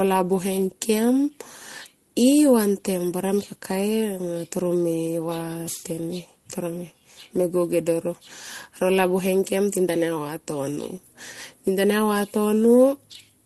labuhe ngkem i vantem bara me kakae anga toro me va teni. me go ge doro. Ro labuhe ngken tintanga van lo vatono. Tin tanyo vatono